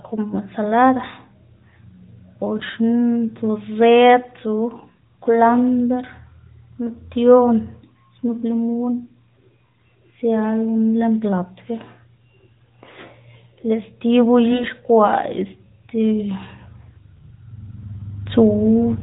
komo ensalda, loxna tsu zëd tsu, kwlandr, nup ption, snup limun sia limun lën plat ga, lëꞌ stibu ix̱ixkwaꞌ este tsuw